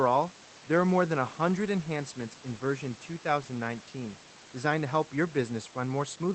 Overall, there are more than 100 enhancements in version 2019 designed to help your business run more smoothly.